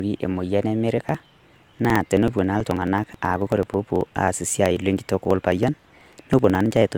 emoyian e mirika, na tenepuo naa iltung'anak aku ore popuo aas esiai lenkitok orpayiani, nopuo na ninche